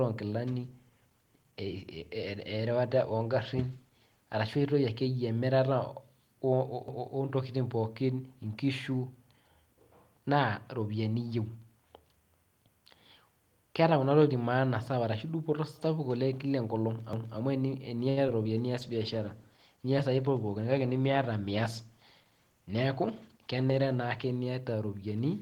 onkilani erewata ongarin emirata ontokitin pookin inkishu na ropiyani iyieu keeta maana amu teniata ropiyani nias biashara neaku kenare ake niata ropiyani